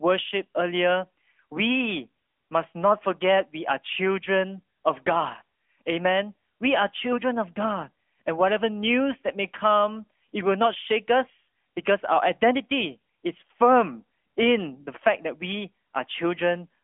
worship earlier. We must not forget we are children of God. Amen. We are children of God. And whatever news that may come, it will not shake us because our identity is firm in the fact that we are children